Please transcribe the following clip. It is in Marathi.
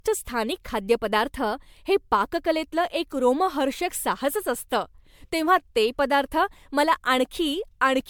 स्थानिक खाद्यपदार्थ हे पाककलेतलं एक रोमहर्षक साहसच असतं, तेव्हा ते पदार्थ मला आणखी आणखी